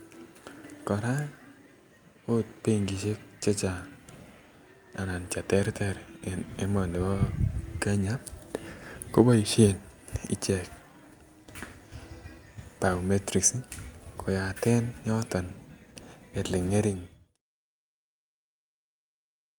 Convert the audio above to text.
kora okot benkisiek Che Chang anan Che terter en emoni bo Kenya ko boisien icheget biometrics koyaten yoton Ole ngering kenyor anan Ole miten tuguk